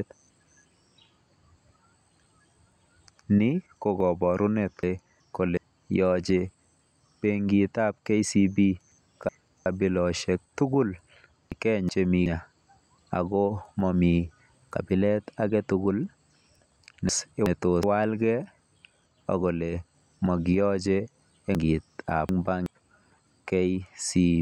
Ni ko kabarunet kole yachei bankitab KCB kapiloshek tugul chemi kenya ako amami kapilet ake tugul netos iwalgei akole makiyache eng bankitab KCB.